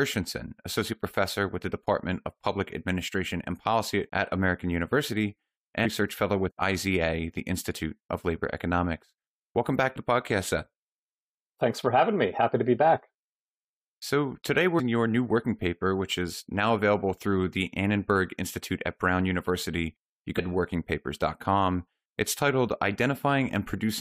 Gershenson, Associate Professor with the Department of Public Administration and Policy at American University and Research Fellow with IZA, the Institute of Labor Economics. Welcome back the podcast, Seth. Thanks for having me. Happy to be back. So, today we're your new working paper, which is now available through the Annenberg Institute at Brown University. You can edworkingpapers.com. It's titled Identifying and Producing